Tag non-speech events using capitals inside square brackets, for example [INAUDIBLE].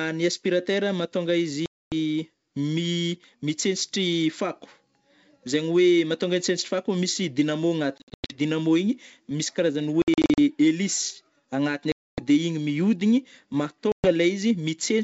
Ny aspiratera mahatônga izy [HESITATION] mi [HESITATION] mitsetsitry fako, zegny oe mahatônga izy mitsetsitry fako misy dynamo agnatigny akao de dynamo igny misy karazagny oe [HESITATION] hélice agnatigny de igny mihodigny mahatônga le izy mitsetsitry